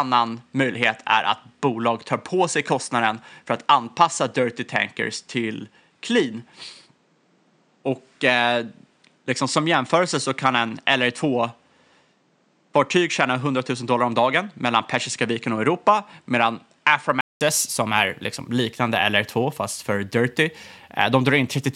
annan möjlighet är att bolag tar på sig kostnaden för att anpassa dirty tankers till clean. Och eh, liksom, som jämförelse så kan en LR2 Fartyg tjänar 100 000 dollar om dagen mellan Persiska viken och Europa, medan Aframaxes, som är liksom liknande LR2 fast för Dirty, eh, de drar in 33